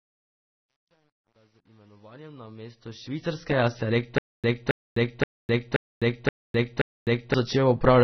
je prepričan, da z imenovanjem na mesto švicarskega selektorja začel opravljati